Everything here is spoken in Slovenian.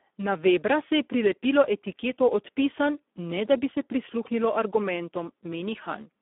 Na Vebra se je prilepilo etiketo Odpisan, ne da bi se prisluhnilo argumentom, meni Han.